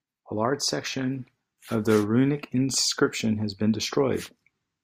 A large section of the runic inscription has been destroyed.